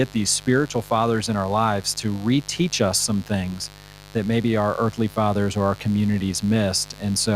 get these spiritual fathers in our lives to reteach us some things that maybe our earthly fathers or our communities missed and